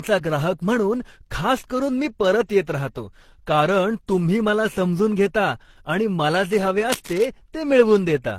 ग्राहक म्हणून खास करून मी परत येत राहतो, कारण तुम्ही मला समजून घेता आणि मला जे हवे असते ते मिळवून देता.